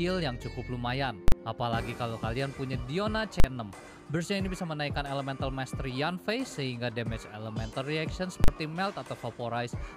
heal yang cukup lumayan. Apalagi kalau kalian punya Diona C6. Burstnya ini bisa menaikkan elemental mastery Yanfei sehingga damage elemental reaction seperti melt atau vaporize